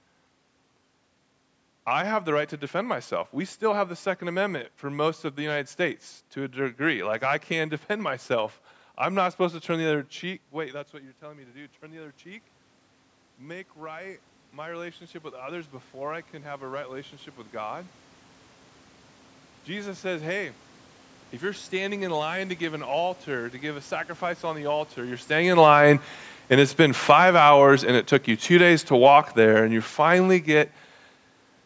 I have the right to defend myself. We still have the Second Amendment for most of the United States to a degree. Like, I can defend myself. I'm not supposed to turn the other cheek. Wait, that's what you're telling me to do. Turn the other cheek. Make right my relationship with others before I can have a right relationship with God. Jesus says, hey, if you're standing in line to give an altar, to give a sacrifice on the altar, you're standing in line and it's been five hours and it took you two days to walk there and you finally get